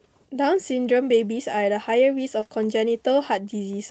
Down Syndrome babies are at higher race of congenital heart diseases